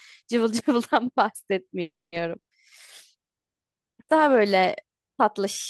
Cıvıl cıvıldan bahsetmiyorum. Daha böyle tatlış.